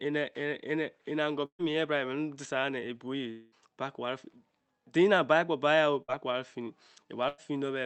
eni ango mien bra me- edise agha, din sai bakpobagha pa- ke ware- mu- me-